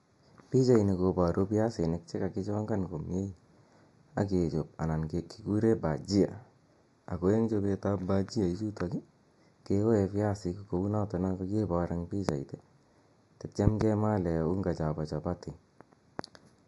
Pichani koparu piasinik che kakichongan komye ak kechop anan kikure bhajia. Ako eng' chopet ap bhajia ichutochu i, kewae piasik kou notono kakipar eng' pichait tatiam kemale unga chapa chapati.